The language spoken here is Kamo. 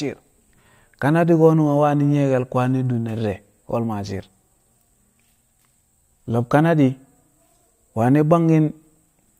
shi̱i̱r kanadi̱ wani̱ nyi̱ye̱ke̱l kwaan ne̱ dun na di̱re̱ we̱l maa shi̱ịr lo̱b kanadi̱ wani̱ bwangki̱n